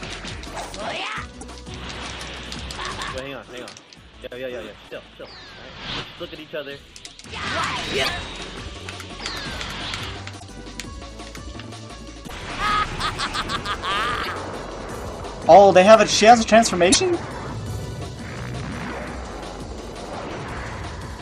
hang on, hang on. Chill, chill. Right. Look at each other. Yeah. Oh, they have a. She has a transformation.